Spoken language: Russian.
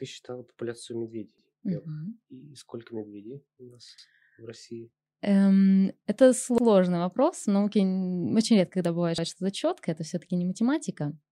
считала популяцию медведей. Угу. И сколько медведей у нас в России? Эм, это сложный вопрос. В науке очень редко, когда бывает что-то четко, это все-таки не математика.